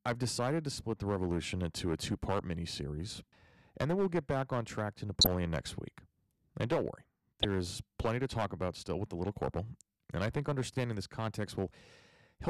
I've decided to split the revolution into a two part mini series, and then we'll get back on track to Napoleon next week. And don't worry, there is plenty to talk about still with the little corporal, and I think understanding this context will help